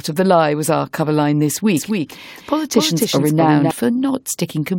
of the lie was our cover line this week. Politicians are renowned for not sticking